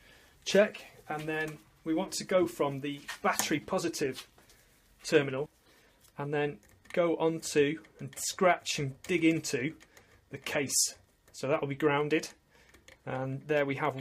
check. And then we want to go from the battery positive terminal and then go onto and scratch and dig into the case. So that will be grounded. And there we have